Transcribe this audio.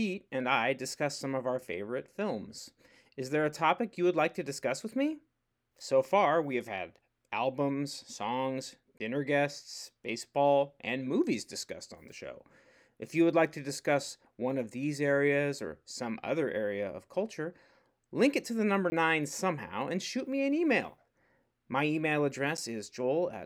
Pete, and I discuss some of our favorite films. Is there a topic you would like to discuss with me? So far, we have had albums, songs, dinner guests, baseball, and movies discussed on the show. If you would like to discuss one of these areas or some other area of culture, link it to the number nine somehow and shoot me an email. My email address is joel at